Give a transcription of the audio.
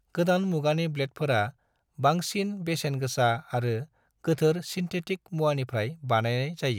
गोदान मुगानि ब्लेडफोरा बांसिन बेसेन गोसा आरो गोजोर सिन्थेटिक मुवानिफ्राय बानायनाय जायो,